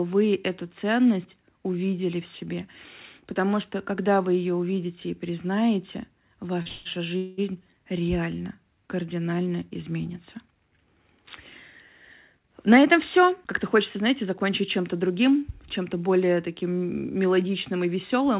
вы эту ценность увидели в себе. Потому что, когда вы ее увидите и признаете, ваша жизнь реально, кардинально изменится. На этом все. Как-то хочется, знаете, закончить чем-то другим, чем-то более таким мелодичным и веселым.